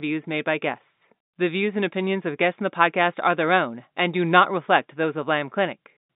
views made by guests. The views and opinions of guests in the podcast are their own and do not reflect those of Lam Clinic.